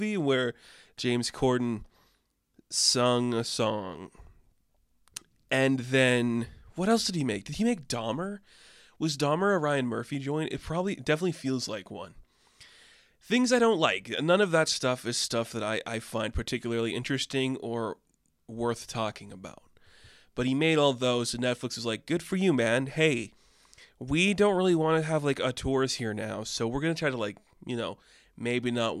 where James Corden sung a song. And then what else did he make? Did he make Dahmer? Was Dahmer a Ryan Murphy joint? It probably definitely feels like one. Things I don't like. None of that stuff is stuff that I, I find particularly interesting or worth talking about. But he made all those, and Netflix was like, good for you, man. Hey, we don't really want to have like a auteurs here now, so we're going to try to like, you know, maybe not